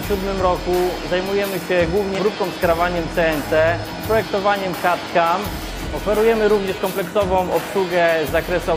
roku. Zajmujemy się głównie obróbką skrawaniem CNC, projektowaniem CAD-CAM, Oferujemy również kompleksową obsługę z zakresu